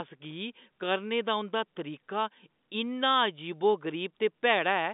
गी करने दा उंʼदा तरीका इन्ना अजीबो-गरीब ते भैड़ा